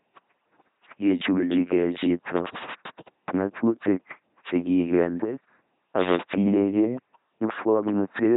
Yejuljigei chito ng'atutik chekikendnde akotiegei muswoknotet